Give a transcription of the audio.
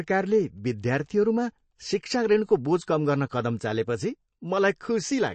सरकारले विद्यार्थीहरूमा शिक्षा ऋणको बोझ कम गर्न कदम चालेपछि मलाई खुसी